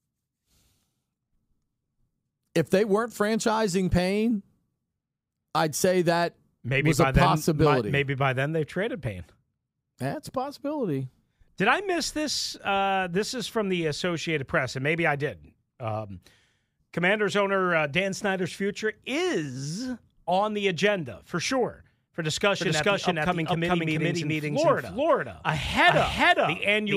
If they weren't franchising Payne, I'd say that maybe was by a then, possibility. maybe by then they've traded Payne. That's a possibility. Did I miss this? Uh, this is from the Associated Press, and maybe I did. Um, Commanders owner uh, Dan Snyder's future is on the agenda for sure for discussion at the upcoming committee meetings in Florida ahead of the annual